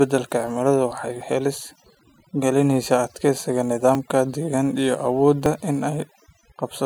isbeddelka cimiladu waxay halis gelinaysaa adkeysiga nidaamka deegaanka iyo awooddooda inay la qabsadaan